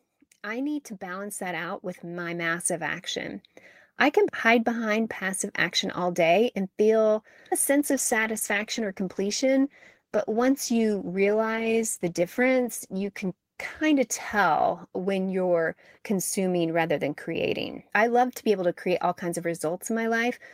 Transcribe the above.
I need to balance that out with my massive action. I can hide behind passive action all day and feel a sense of satisfaction or completion, but once you realize the difference, you can kind of tell when you're consuming rather than creating. I love to be able to create all kinds of results in my life.